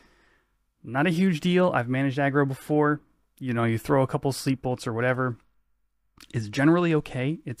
Not a huge deal. I've managed aggro before you know, you throw a couple sleep bolts or whatever, is generally okay. It